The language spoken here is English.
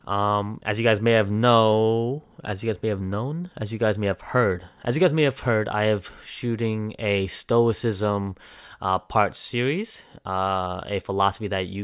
Um, as you guys may have know, as you guys may have known, as you guys may have heard, as you guys may have heard, I have shooting a Stoicism uh, part series, uh, a philosophy that you